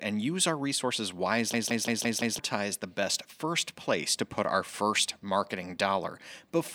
and use our resources wisely prioritize the best first place to put our first marketing dollar before